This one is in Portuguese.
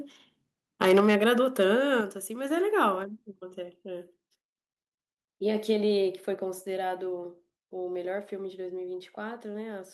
Aí não me agradou tanto, assim, mas é legal. É, bom até, é. E aquele que foi considerado o melhor filme de dois mil e e vinte e quatro né? A